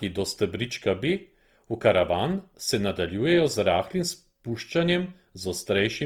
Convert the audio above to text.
do stebrička B, v karavan se nadaljujejo z rahlim spuščanjem z ostrejšimi